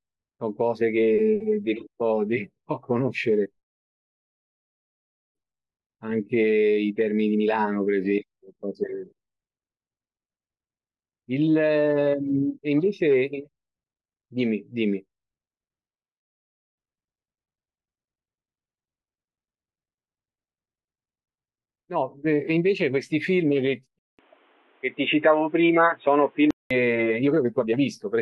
sono cose che devi un po', devi un po' conoscere. Anche i termini di Milano, per esempio, cose Il, ehm, e invece, dimmi, dimmi. No, e e invece questi film che ti, ci- che ti citavo prima sono film che io credo che tu abbia visto. Per